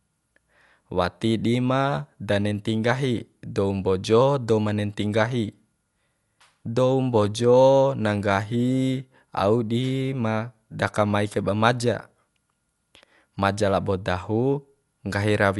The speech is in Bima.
wati di ma danenti nggahi dou mbojo dou ma nenti nggahi dou mbojo na nggahi auk di ma dakamai kai ba maja maja labo dahu nggahi rawi